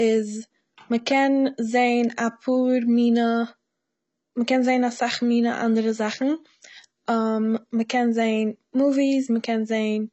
איז מ'קען זען אפאר מינע- מ'קען זען אסאך מינע אנדערע זאכן, מ'קען זען מאוויס, מ'קען זען